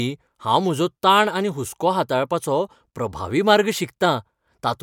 हांव म्हजो ताण आनी हुस्को हाताळपाचे प्रभावी मार्ग शिकतां